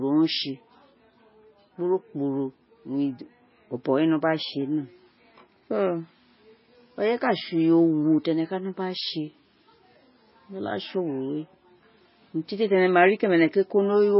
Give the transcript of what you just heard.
owun o sé, kpogho o wun ọbọn wé no gba sé now, so éyi wé ka sé owo ti ẹnẹ fe nọ gba se, a gba da sé owo wé uruntié tié ti ene ma n keren owun ene kpé ko m origho